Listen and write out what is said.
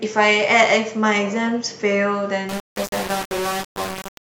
if I e~ if my exams fail then that's the end of the line for me